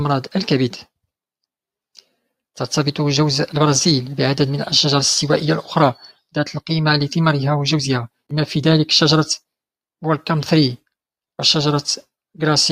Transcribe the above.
أمراض الكبد ترتبط جوز البرازيل بعدد من الأشجار السوائية الأخرى ذات القيمة لثمرها وجوزها بما في ذلك شجرة ويلكم ثري وشجرة غراسيس